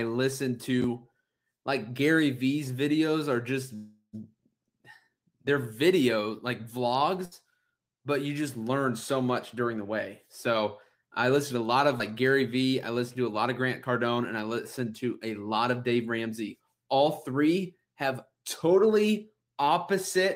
listen to like Gary Vee's videos are just they're video like vlogs but you just learn so much during the way. So I listened to a lot of like Gary Vee, I listened to a lot of Grant Cardone, and I listened to a lot of Dave Ramsey. All three have totally opposite